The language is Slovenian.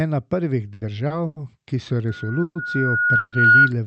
ena prvih držav, ki so resolucijo prelile